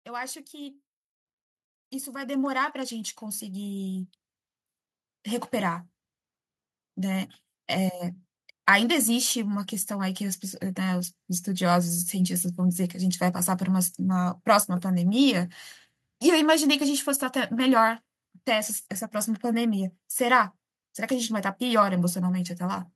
eu acho que. isso vai demorar para a gente conseguir recuperar, né? É, ainda existe uma questão aí que as pessoas, né, os estudiosos e cientistas vão dizer que a gente vai passar por uma, uma próxima pandemia, e eu imaginei que a gente fosse estar até melhor até essa, essa próxima pandemia. Será? Será que a gente não vai estar pior emocionalmente até lá?